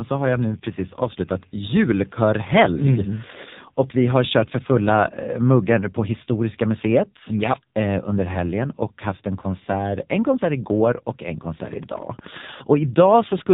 så har jag nu precis avslutat julkörhelg. Mm. Och vi har kört för fulla eh, muggar nu på Historiska museet mm, ja. eh, under helgen och haft en konsert, en konsert igår och en konsert idag. Och idag så skulle